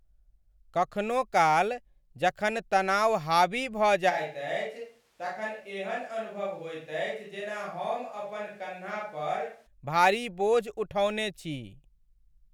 कखनो काल, जखन तनाव हावी भऽ जाइत अछि तखन एहन अनुभव होइत अछि जेना हम अपन कन्हा पर भारी बोझ उठौने छी।